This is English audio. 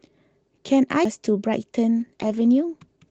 can I bus to Brighton Avenue